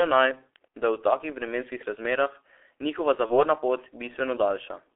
naj, da je v takih vremenskih razmerah njihova zavorna pot bistveno daljša.